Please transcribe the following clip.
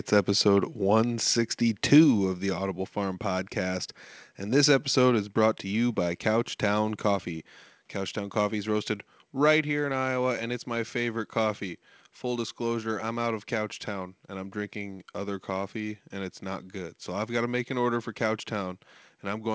It's episode 162 of the Audible Farm Podcast, and this episode is brought to you by Couchtown Coffee. Couchtown Coffee is roasted right here in Iowa, and it's my favorite coffee. Full disclosure, I'm out of Couchtown, and I'm drinking other coffee, and it's not good. So I've got to make an order for Couchtown, and I'm going